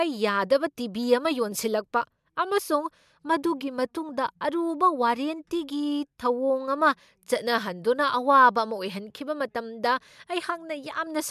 ꯌꯥꯗꯕ ꯇꯤ.ꯚꯤ. ꯑꯃ ꯌꯣꯟꯁꯤꯜꯂꯛꯄ ꯑꯃꯁꯨꯡ ꯃꯗꯨꯒꯤ ꯃꯇꯨꯡꯗ ꯑꯔꯨꯕ ꯋꯥꯔꯦꯟꯇꯤꯒꯤ ꯊꯧꯑꯣꯡ ꯑꯃ ꯆꯠꯅꯍꯟꯗꯨꯅ ꯑꯋꯥꯕ ꯑꯃ ꯑꯣꯏꯍꯟꯈꯤꯕ ꯃꯇꯝꯗ ꯑꯩꯍꯥꯛꯅ ꯌꯥꯝꯅ